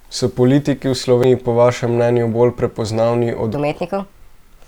So politiki v Sloveniji po vašem mnenju bolj prepoznavni od umetnikov?